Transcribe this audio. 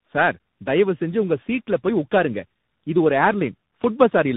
Sir, தயவு செஞ்சு உங்க சீட்ல போய் உட்காருங்க. இது ஒரு ஏர்லைன், ஃபுட்பஸார்